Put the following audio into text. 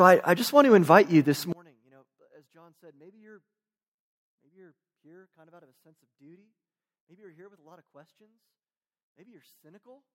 I, I just want to invite you this morning, you know, as John said, maybe you're maybe you're here kind of out of a sense of duty. Maybe you're here with a lot of questions. Maybe you're cynical.